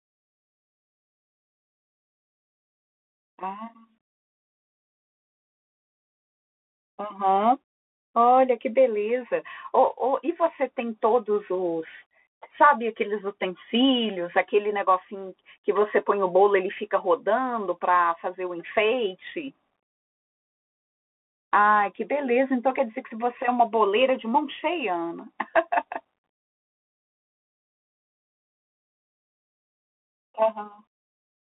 ah, aham. Olha que beleza. Ô, ô, e você tem todos os, sabe, aqueles utensílios, aquele negocinho que você põe o bolo, ele fica rodando para fazer o enfeite? Ai, que beleza. Então quer dizer que se você é uma boleira de mão cheia, Ana. Aham.